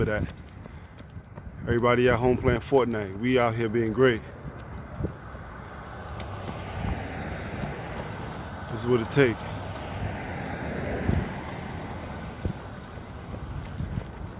that. Everybody at home playing Fortnite. We out here being great. This is what it takes.